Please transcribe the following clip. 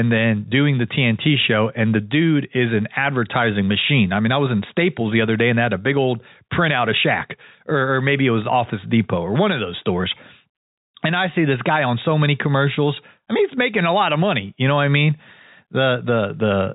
and then doing the TNT show. And the dude is an advertising machine. I mean, I was in Staples the other day and they had a big old printout of Shaq, or, or maybe it was Office Depot or one of those stores. And I see this guy on so many commercials. I mean, he's making a lot of money. You know what I mean? The the the